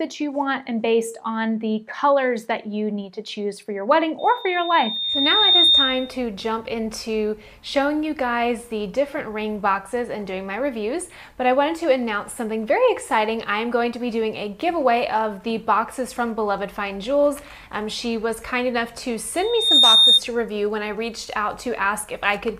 that you want, and based on the colors that you need to choose for your wedding or for your life. So now it is time to jump into showing you guys the different ring boxes and doing my reviews, but I wanted to announce something very exciting. I am going to be doing a giveaway of the boxes from Beloved Fine Jewels. Um, she was kind enough to send me some boxes to review when I reached out to ask if I could